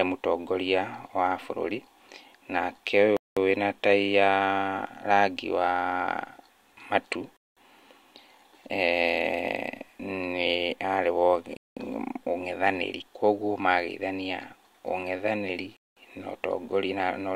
mũtongoria wa bũrũri, nake ũyũ wĩna tai ya rangi wa matu, nĩ arĩ wa mũngethanĩri, kuoguo mageithania, mũngethanĩri na